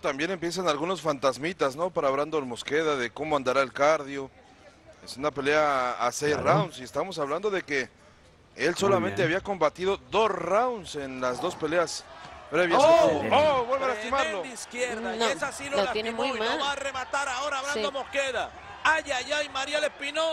también empiezan algunos fantasmitas, ¿no? Para Brandon Mosqueda, de cómo andará el cardio, es una pelea a seis rounds y estamos hablando de que él solamente había combatido dos rounds en las dos peleas previas. ¡Oh! ¡Oh! oh, oh, oh vuelve a lastimarlo. no, y esa sí lo, tiene muy mal. va a rematar ahora Brando Mosqueda. ¡Ay, ay, ay! Mariel Espinosa.